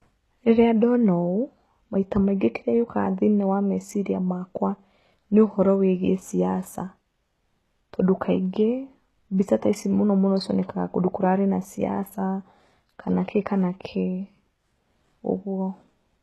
Rĩrĩa ndona ũũ, maita maingĩ kĩrĩa gĩũkaga thĩinĩ wa meciria makwa, nĩ ũhoro wĩgiĩ siasa .Tondũ kaingĩ ,mbica ta ici mũno mũno cionekaga kũndũ kũrarĩ na siasa, kana kĩ kana kĩ, ũguo.